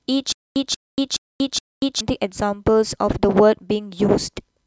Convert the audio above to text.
each authentic examples of the word being used